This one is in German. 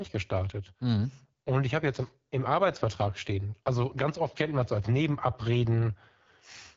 gestartet. Mhm. Und ich habe jetzt im, im, Arbeitsvertrag stehen. Also ganz oft kennt man es so als Nebenabreden.